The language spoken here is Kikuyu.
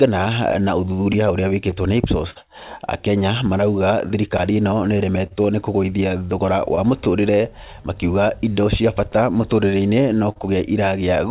Kũrĩngana na ũthuthuria ũrĩa wĩkĩtwo nĩ IPSOS, akenya maraũga thirikari ĩno nĩ ĩremetwo nĩ kũgũithia thogora wa mũtũrĩre, makĩũga indo cia bata mũtũrĩre-inĩ no kũgĩa iragĩa